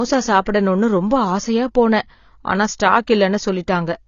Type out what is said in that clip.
சமோசா சாப்பிடணும்னு ரொம்ப ஆசையா போனேன், ஆனா ஸ்டாக் இல்லனு சொல்லிட்டாங்க.